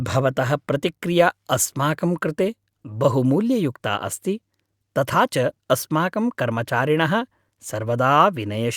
भवतः प्रतिक्रिया अस्माकं कृते बहुमूल्ययुक्ता अस्ति, तथा च अस्माकं कर्मचारिणः सर्वदा विनयशीलां